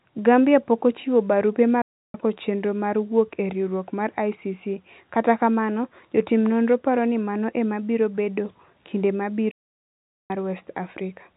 Gambia pok ochiwo barupe mag chako chenro mar wuok e riwruok mar ICC, kata kamano, jotim nonro paro ni mano ema biro bedo kinde mabiro mar West Africa.